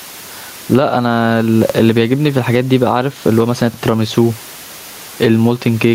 لا انا ال- اللي بيعجبني في الحاجات دي بقى عارف اللي هو مثلا التراميسو المولتن كيك